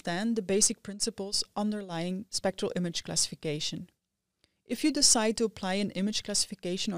understand the basic principles underlying spectral image classification. If you decide to apply an image classification